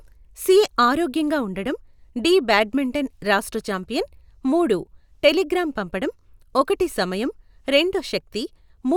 C ఆరోగ్యంగా ఉండడం, D badminton రాష్ట్రఛాంపియన్, మూడు, టెలిగ్రాం పంపడం, ఒకటి సమయం, రెండు శక్తి,